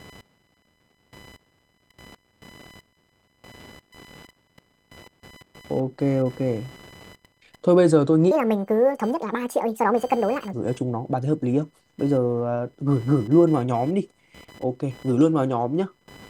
ok ok Thôi bây giờ tôi nghĩ là mình cứ thống nhất là 3 triệu đi, sau đó mình sẽ cân đối lại và gửi cho chúng nó. Bà thấy hợp lý không? Bây giờ à, gửi gửi luôn vào nhóm đi. Ok, gửi luôn vào nhóm nhá.